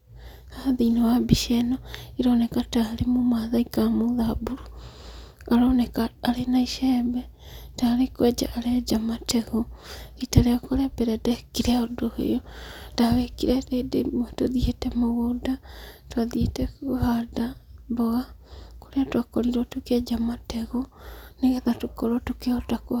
Haha thĩiniĩ wa mbica ĩno ĩroneka tarĩ mũmathai ka mũthamburu. Aroneka arĩ na icembe, tarĩ kwenja arenja mategũ. Rita rĩakwa rĩa mbere ndekire ũndũ ũyũ, ndawĩkire hĩndĩ ĩmwe tũthiĩte mũgũnda, twathiĩte kũhanda mboga, kũrĩa twakorirwo tũkĩenja mategũ, nĩgetha tũkorwo tũkĩhota